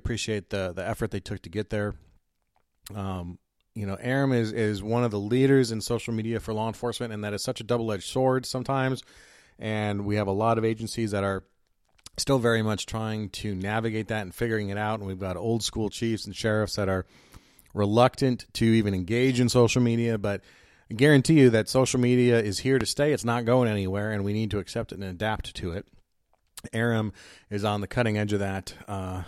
appreciate the, the effort they took to get there. Um, you know, Aram is, is one of the leaders in social media for law enforcement, and that is such a double edged sword sometimes. And we have a lot of agencies that are still very much trying to navigate that and figuring it out. And we've got old school chiefs and sheriffs that are reluctant to even engage in social media, but I guarantee you that social media is here to stay. It's not going anywhere, and we need to accept it and adapt to it. Aram is on the cutting edge of that uh,